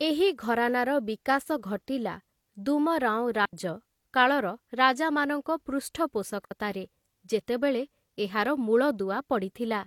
ଏହି ଘରାନାର ବିକାଶ ଘଟିଲା 'ଦୁମରାଓଁ ରାଜ' କାଳର ରାଜାମାନଙ୍କ ପୃଷ୍ଠପୋଷକତାରେ, ଯେତେବେଳେ ଏହାର ମୂଳଦୁଆ ପଡ଼ିଥିଲା ।